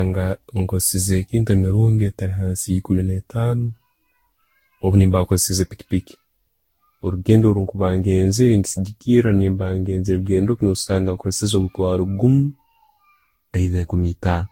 nkozeseize ekintu emirindi etaali hansi ye ekuumi ne'taano, obwo nemba nkoseseize piki piki. Orugendo rwenkuba ngezere, kisigikiira, nemba ngezere rugendo ki npsanga nkozeseize omutwaro gumu, either enkumi etaano.